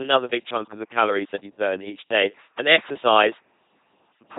another big chunk of the calories that you burn each day. And exercise